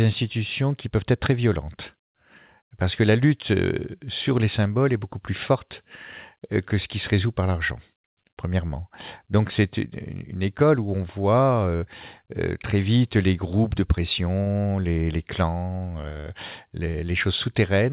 institutions qui peuvent être très violentes. Parce que la lutte sur les symboles est beaucoup plus forte que ce qui se résout par l'argent premièrement. Donc c'est une école où on voit euh, euh, très vite les groupes de pression, les, clans, euh, les, choses souterraines